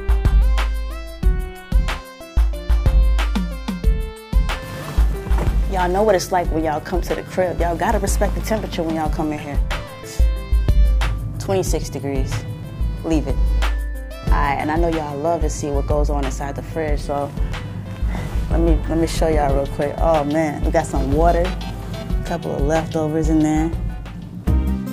Y'all know what it's like when y'all come to the crib. Y'all gotta respect the temperature when y'all come in here. 26 degrees, leave it. Alright, and I know y'all love to see what goes on inside the fridge, so let me, let me show y'all real quick. Oh man, we got some water, a couple of leftovers in there.